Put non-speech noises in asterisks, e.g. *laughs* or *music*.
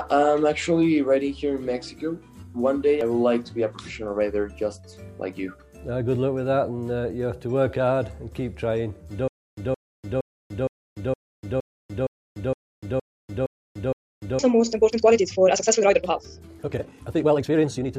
I'm actually riding here in Mexico. One day I would like to be a professional rider just like you. Uh, good luck with that, and uh, you have to work hard and keep trying. Don't the most important qualities for a successful rider to have? *laughs* Okay. I think, well, experience, you need to